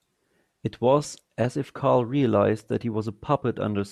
It was as if Carl realised that he was a puppet under